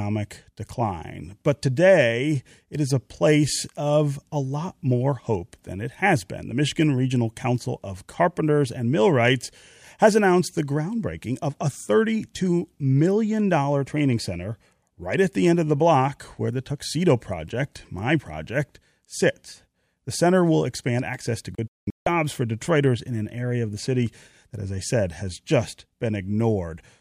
economic decline. But today, it is a place of a lot more hope than it has been. The Michigan Regional Council of Carpenters and Millwrights has announced the groundbreaking of a $32 million training center right at the end of the block where the Tuxedo Project, my project, sits. The center will expand access to good paying jobs for Detroiters in an area of the city that, as I said, has just been ignored